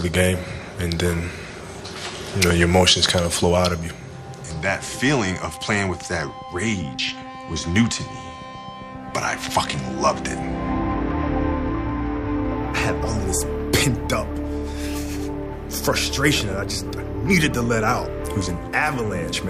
the game, and then you know your emotions kind of flow out of you. And that feeling of playing with that rage was new to me, but I fucking loved it. I had all this pent up frustration that I just needed to let out. It was an avalanche,